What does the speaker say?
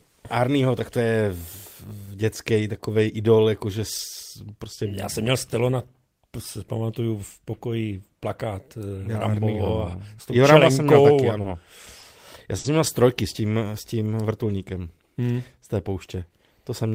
Arnýho, tak to je v, v dětský takový idol, jakože s, prostě... Já jsem měl Stelo na se pamatuju v pokoji plakát eh, Rambo a no. s tou jo, jsem měl taky, ano. Já jsem měl strojky s tím, s tím vrtulníkem hmm. z té pouště. To jsem